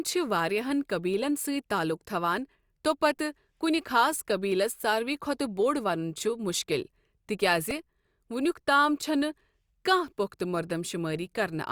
چھِ واریاہَن قبیلن سۭتۍ تعلق تھوان تۄپتہٕ کُنہِ خاص قبیلَس ساروٕے کھوتہٕ بوٚڑ وَنُن چھُ مُشکِل تِکیازِ وۄنِیُک تام چھنہٕ کانٛہہ پختہٕ مردم شمٲری کرنہٕ